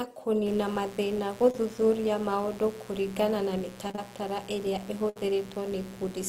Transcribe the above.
kũniina mathĩna gũthuthuria maũndũ kũringana na mĩtaratara ĩrĩa ĩhũthĩrĩtwo nĩ ikundi cia